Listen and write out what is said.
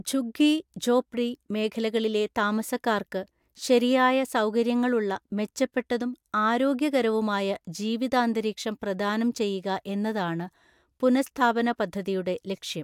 ഝുഗ്ഗി ഝോപ്ഡി മേഖലകളിലെ താമസക്കാർക്കു ശരിയായ സൗകര്യങ്ങളുള്ള മെച്ചപ്പെട്ടതും ആരോഗ്യകരവുമായ ജീവിതാന്തരീക്ഷം പ്രദാനംചെയ്യുക എന്നതാണു പുനഃസ്ഥാപനപദ്ധതിയുടെ ലക്ഷ്യം.